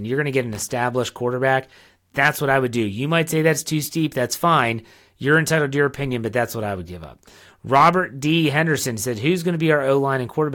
you're going to get an established quarterback. That's what I would do. You might say that's too steep. That's fine. You're entitled to your opinion, but that's what I would give up. Robert D. Henderson said, Who's going to be our O line and quarterback